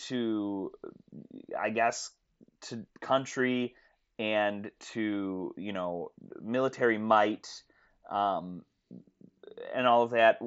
to i guess to country and to you know military might um, and all of that,